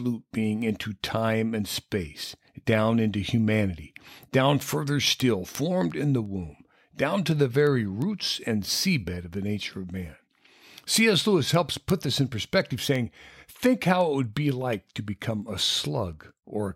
being into time and space, down into humanity, down further still, formed in the womb, down to the very roots and seabed of the nature of man. C.S. Lewis helps put this in perspective, saying, Think how it would be like to become a slug or a